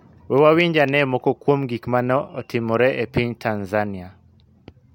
We wawinj ane moko kuom gik ma ne otimore e piny Tanzania.